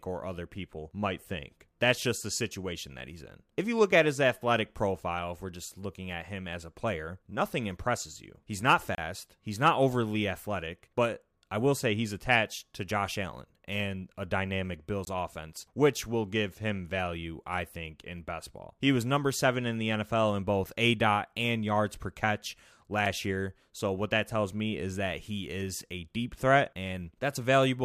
or other people might think. That's just the situation that he's in. If you look at his athletic profile, if we're just looking at him as a player, nothing impresses you. He's not fast, he's not overly athletic, but I will say he's attached to Josh Allen and a dynamic Bills offense, which will give him value, I think, in best ball. He was number seven in the NFL in both aDOT and yards per catch last year. So what that tells me is that he is a deep threat, and that's a valuable